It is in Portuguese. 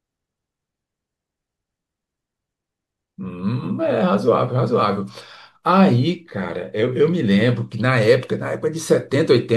Hum, é razoável, razoável. Aí, cara, eu, eu me lembro que na época, na época de 70,